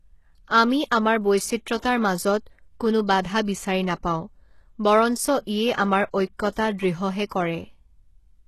আমি আমাৰ বৈচিত্ৰতাৰ মাজত কোনো বাধা বিচাৰি নাপাও, বৰঞ্চ ইয়ে আমাৰ ঐক্যতা দৃঢ়হে কৰে